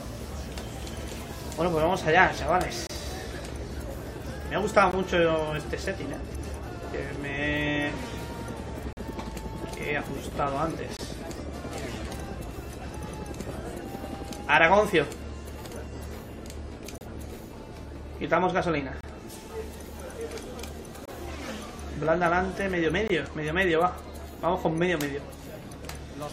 Bueno, pues vamos allá, chavales. Me ha gustado mucho este setting, ¿eh? Que me... Que he ajustado antes. Aragoncio. Quitamos gasolina. Blanda adelante, medio medio, medio medio, va. Vamos con medio medio. Los